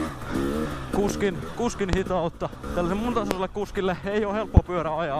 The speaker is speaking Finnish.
kuskin, kuskin hitautta. Tällaisen mun tasoiselle kuskille ei ole helppo pyörä ajaa.